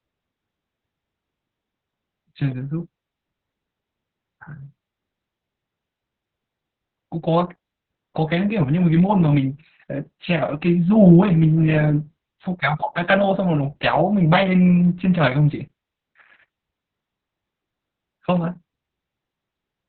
trên YouTube cũng có có cái kiểu như một cái môn mà mình ờ, trèo cái dù ấy mình ờ, xong kéo cọc ca cano xong rồi nó kéo mình bay lên trên trời không chị không á